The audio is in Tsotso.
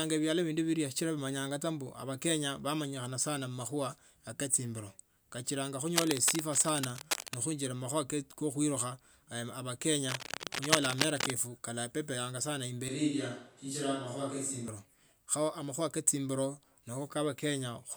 ibi ato bindu biria sichila bimanye tu abakenya bamanyikcha sana mmakhuwaa akachimbilo kachila khunyola sifa sana nekhuingila mamakhuwa kwa khuilukha abakenya khunyola amera kefu kalapepeanga sana imberi ilya sichila ama khuwa kaa chimbilo kho amakhuwa ke chimbilo no ka kenya